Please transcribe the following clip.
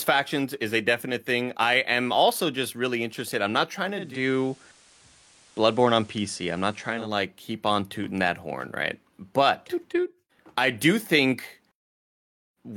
factions is a definite thing. I am also just really interested. I'm not trying to do Bloodborne on PC. I'm not trying to like keep on tooting that horn, right? But toot, toot. I do think